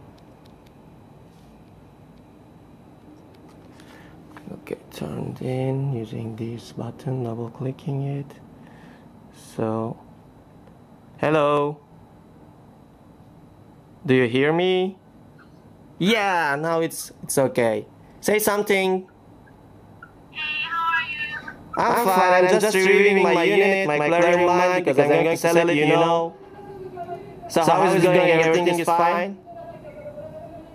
okay turned in using this button double clicking it so hello do you hear me yeah now it's it's okay say something I'm fine. I'm just reviewing my unit, my Clarion Mind, because I'm going to sell it, you know. So how is it going? Everything is fine?